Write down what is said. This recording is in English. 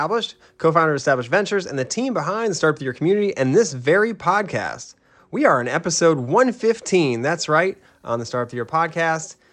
Established, co-founder of Established Ventures, and the team behind the Startup of Year Community and this very podcast. We are in episode 115. That's right, on the Startup of Year Podcast.